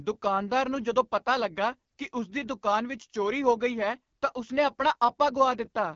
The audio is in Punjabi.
ਦੁਕਾਨਦਾਰ ਨੂੰ ਜਦੋਂ ਪਤਾ ਲੱਗਾ ਕਿ ਉਸ ਦੀ ਦੁਕਾਨ ਵਿੱਚ ਚੋਰੀ ਹੋ ਗਈ ਹੈ ਤਾਂ ਉਸ ਨੇ ਆਪਣਾ ਆਪਾ ਗੁਆ ਦਿੱਤਾ।